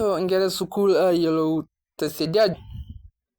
inkera esikuul ayiolou tesiadi ajo